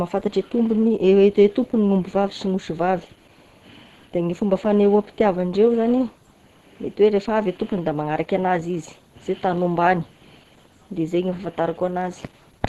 mahafatatry tompony ny ombivavy sy osivavy, de ny fomba fanehoam-pitiavan-dreo zany, mety oe rehefa avy e tompony da magnaraky anazy izy, zay tany ombany, de zeigny fahafantarako anazy.